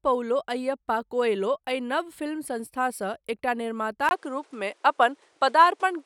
Paulo Ayyappa Coelho एहि नव film संस्थासँ एकटा निर्माताक रूपमे अपन पदार्पण